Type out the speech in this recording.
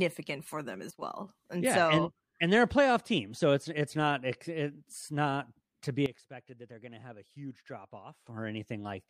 significant for them as well. And yeah, so and, and, they're a playoff team, so it's it's not it's not to be expected that they're going to have a huge drop off or anything like